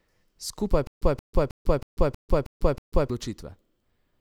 Skupaj odločitve...